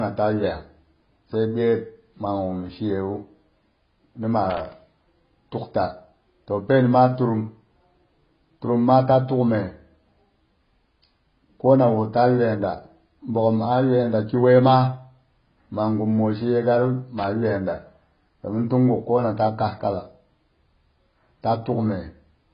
ta yoiya sai byet mangu mi shiyewu, nima tukta. Toh pen ma turum, turum ma ta tuk mye. kona wu ta yoiyi da. Bogghom a yoiyada ki wei ma ma ngum moshi yegaru mah yoiya da, domin tin guk kona ta kah kala, ta tukmye.